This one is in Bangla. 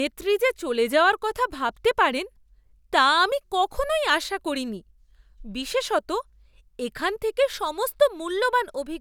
নেত্রী যে চলে যাওয়ার কথা ভাবতে পারেন তা আমি কখনোই আশা করিনি, বিশেষত এখান থেকে সমস্ত মূল্যবান